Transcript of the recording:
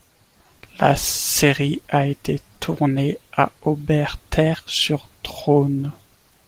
La série a été tournée à Aubeterre-sur-Dronne.